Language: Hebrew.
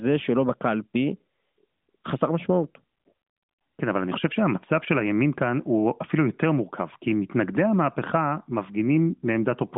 הזה שלו בקלפי חסר משמעות. כן, אבל אני חושב שהמצב של הימין כאן הוא אפילו יותר מורכב, כי מתנגדי המהפכה מפגינים מעמדת